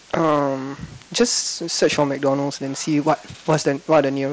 um just search for McDonalds then see what what's the what are the nearest